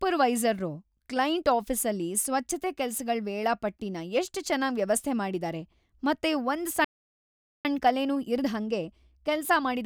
ಸೂಪರ್ವೈಸರ್ರು client ಆಫೀಸಲ್ಲಿ ಸ್ವಚ್ಛತೆ ಕೆಲ್ಸಗಳ್ ವೇಳಾಪಟ್ಟಿನ ಎಷ್ಟ್ ಚೆನ್ನಾಗ್ ವ್ಯವಸ್ಥೆ ಮಾಡಿದಾರೆ ಮತ್ತೆ ಒಂದ್ ಸಣ್ಣ ಕಲೇನೂ ಇರ್ದ್‌ಹಂಗ್‌ ಕೆಲ್ಸ